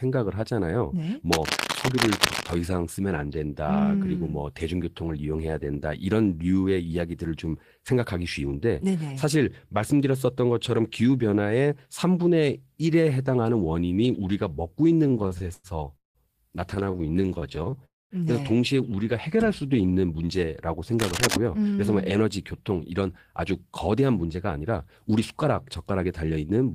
생각을 하잖아요. 네. 뭐 석유를 더, 더, 이상 쓰면 안 된다. 음. 그리고 뭐 대중교통을 이용해야 된다. 이런 류의 이야기들을 좀 생각하기 쉬운데 네네. 네. 사실 말씀드렸었던 것처럼 기후 변화의 3분의 1에 해당하는 원인이 우리가 먹고 있는 것에서 나타나고 있는 거죠. 그래서 네. 동시에 우리가 해결할 수도 있는 문제라고 생각을 하고요. 음. 그래서 뭐 음. 에너지, 교통 이런 아주 거대한 문제가 아니라 우리 숟가락, 젓가락에 달려 있는